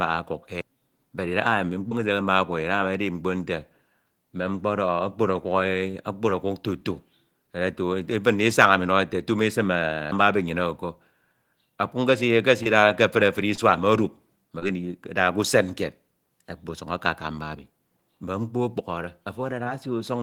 ọkuk edip but idahaemi mkpo nkesidepde ke mbak o̱kuk edip idahaemi edidi mkpo nte mme mkpọdọhọ okpon okuk tutu edehe tu ifin ndisaña ndọhọ ete tu mi sim akamba ebi nnyin eke ko ọkuk nkesidade ke efuri eduri isua me dup mekeme ndida usen kied ekpo usuñ aka akamba ebi mne mkpo ọkpukhọde usuñ